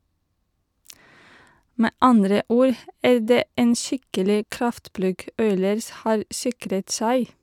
Med andre ord er det en skikkelig kraftplugg Oilers har sikret seg.